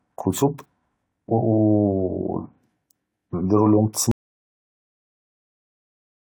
כותוב, ו נדרולם אלת’סניף